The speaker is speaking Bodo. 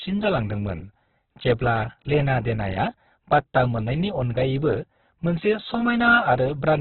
जालांदोंमोन जेब्ला लेना देनाया बाट्टा मोन्नायनि अनगायैबो मोनसे समायना आरो